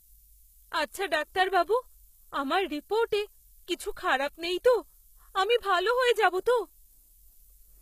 আচ্ছা ডাক্তারবাবু, আমার রিপোর্টে কিছু খারাপ নেই তো? আমি ভাল হয়ে যাব তো?